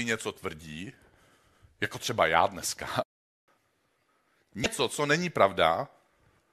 něco tvrdí, jako třeba já dneska, něco, co není pravda,